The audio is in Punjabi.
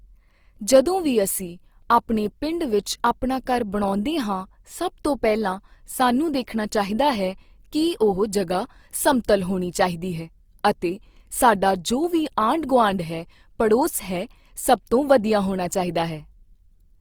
ਜਦੋਂ ਵੀ ਅਸੀਂ ਆਪਣੇ ਪਿੰਡ ਵਿੱਚ ਆਪਣਾ ਘਰ ਬਣਾਉਂਦੇ ਹਾਂ ਸਭ ਤੋਂ ਪਹਿਲਾਂ ਸਾਨੂੰ ਦੇਖਣਾ ਚਾਹੀਦਾ ਹੈ ਕਿ ਉਹ ਜਗ੍ਹਾ ਸਮਤਲ ਹੋਣੀ ਚਾਹੀਦੀ ਹੈ ਅਤੇ ਸਾਡਾ ਜੋ ਵੀ ਆਂਢ ਗੁਆਂਢ ਹੈ ਪੜੋਸ ਹੈ ਸਭ ਤੋਂ ਵਧੀਆ ਹੋਣਾ ਚਾਹੀਦਾ ਹੈ